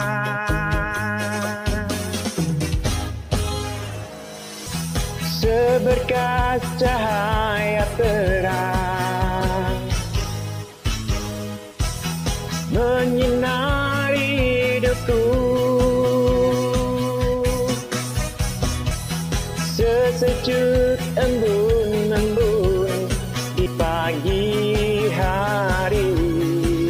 cahaya terang menyinari hidupku sesejuk embun-embun di pagi hari